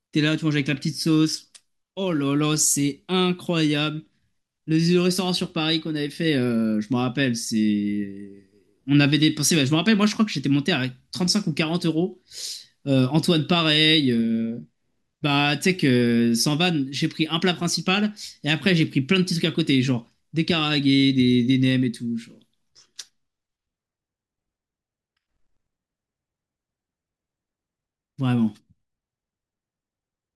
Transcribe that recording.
T'es là, tu manges avec la petite sauce. Oh là là, c'est incroyable le restaurant sur Paris qu'on avait fait, euh, je me rappelle, c'est. On avait dépensé, bah, je me rappelle, moi je crois que j'étais monté à 35 ou 40 euros. Euh, Antoine, pareil. euh, bah, tu sais que sans vanne, j'ai pris un plat principal et après j'ai pris plein de petits trucs à côté, genre des karaagés, des, des nems et tout. genre. Vraiment.